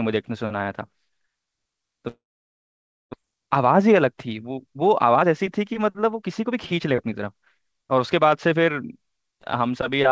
ने मुझे एक ने सुनाया था तो आवाज ही अलग थी वो वो आवाज ऐसी थी कि मतलब वो किसी को भी खींच ले अपनी तरफ और उसके बाद से फिर हम सभी